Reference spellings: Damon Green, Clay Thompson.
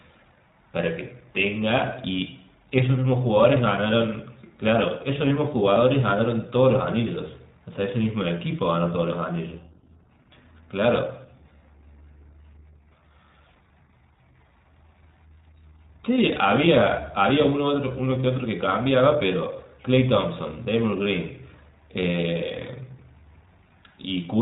para que tenga y esos mismos jugadores ganaron, claro, esos mismos jugadores ganaron todos los anillos. O sea, ese mismo equipo ganó todos los anillos. Claro. Sí, había, había uno, otro, uno que otro que cambiaba, pero Clay Thompson, Damon Green, eh, y